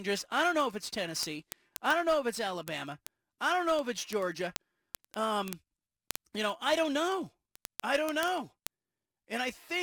I don't know if it's Tennessee. I don't know if it's Alabama. I don't know if it's Georgia. Um, you know, I don't know. I don't know. And I think,